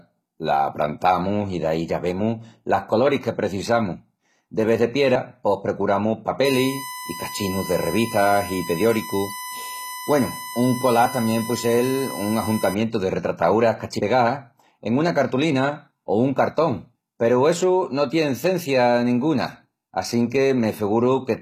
la prantamus i daí ya vemus las coloris que precisamus. De vés de pieras pos precuramus papelis i cachinus de revistas i pedióricus. Güenu, un collage tamién puei sel un ajuntamientu de retrataúras cachipegás en una cartulina o un cartón peru essu no tien cencia nenguna assinque me feguru que